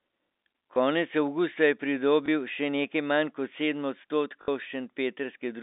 Konec avgusta je pridobil še nekaj manj kot sedem odstotkov šempetrske